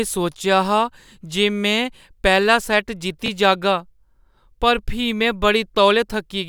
सोचेआ हा जे में पैह्‌ला सैट्ट जित्ती जाह्‌गा, पर फ्ही में बड़े तौले थक्की